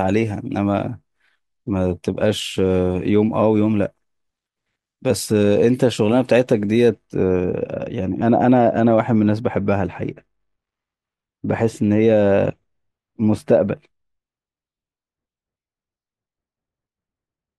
عليها انما ما تبقاش آه، يوم اه ويوم لا بس آه، انت الشغلانه بتاعتك ديت آه، يعني انا انا انا واحد من الناس بحبها الحقيقه بحس ان هي مستقبل